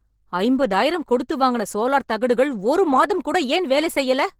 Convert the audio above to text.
ஐம்பதாயிரம் கொடுத்து வாங்குன சோலார் தகடுகள் ஒரு மாதம் கூட ஏன் வேல செய்யல